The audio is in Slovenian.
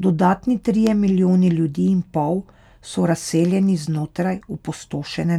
Dodatni trije milijoni ljudi in pol so razseljeni znotraj opustošene